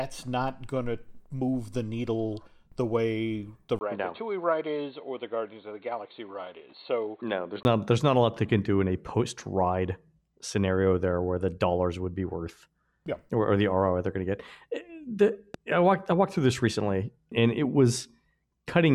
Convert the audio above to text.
that's not going to move the needle the way the Ratatouille no. ride is or the Guardians of the Galaxy ride is. So no, there's not there's not a lot they can do in a post ride scenario there where the dollars would be worth, yeah, or, or the ROI they're going to get. The, I walked I walked through this recently, and it was cutting